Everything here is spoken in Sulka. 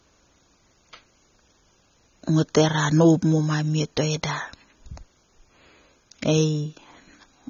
Ngot hera nop mo mnam a mie to eda ei